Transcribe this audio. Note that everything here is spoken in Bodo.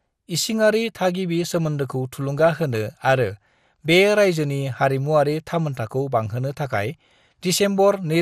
इसिङारि-थागिबि सोमोन्दोखौ थुलुंगा होनो आरो बे रायजोनि हारिमुआरि थामोनथाखौ बांहोनो थाखाय दिसेम्बर